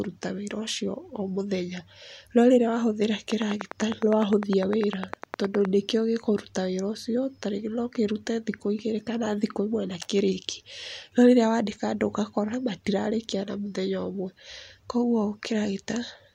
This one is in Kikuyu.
kũruta wĩra ũcio omũthenya no rĩrĩa wahũthĩra kiĩragita nĩwahũthia wĩra tondũ nĩkĩo gĩkũruta wĩra ũcio. Tarĩngĩ nokĩrute thikũ igĩrĩ kana ĩmwe nakĩrĩkie, no rĩrĩa wandĩka andũ ũgakora matirarĩkia na mũthenya ũmwe, kwoguo kĩragita